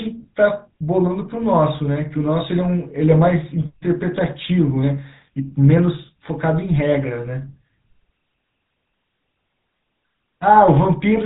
gente está bolando para o nosso, né? Que o nosso ele é, um, ele é mais interpretativo, né? E menos focado em regras, né? Ah, o vampiro,